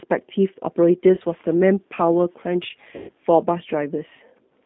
prospective operators was the manpower crunch for bus drivers